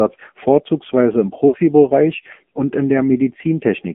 vorzugsweise im Profibereich und in der Medizintechnik